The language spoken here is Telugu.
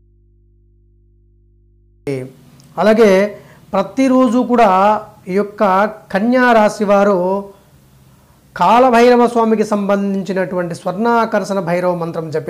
అలాగే ప్రతిరోజు కూడా ఈ యొక్క కన్యా రాశి వారు కాలభైరవ స్వామికి సంబంధించినటువంటి స్వర్ణాకర్షణ భైరవ మంత్రం